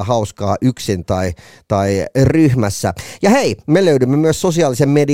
on hauskaa yksin tai, tai ryhmässä. Ja hei, me löydymme myös sosiaalisen median